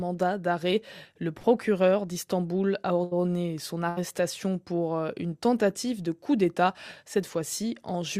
mandat d'arrêt. Le procureur d'Istanbul a ordonné son arrestation pour euh, une tentative de coup d'État, cette fois-ci en